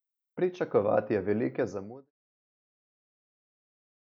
Pričakovati je velike zamude in težave s prevozom milijonov